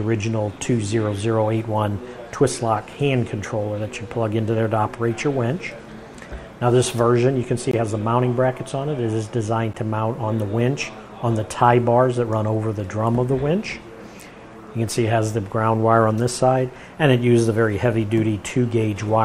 original 20081 twist lock hand controller that you plug into there to operate your winch. Now this version, you can see has the mounting brackets on it. It is designed to mount on the winch, on the tie bars that run over the drum of the winch. You can see it has the ground wire on this side, and it uses a very heavy duty two gauge